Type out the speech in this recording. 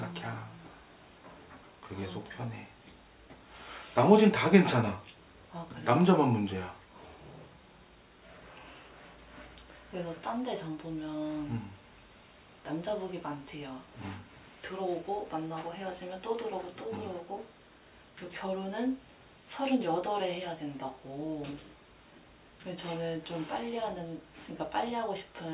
생각해 그게 속 편해 나머진 다 괜찮아 아, 그래? 남자만 문제야 그래서 딴 데 전 보면 음. 남자복이 많대요 음. 들어오고 만나고 헤어지면 또 들어오고 또 음. 들어오고 그 결혼은 38에 해야 된다고 저는 좀 빨리 하는 그러니까 빨리 하고 싶은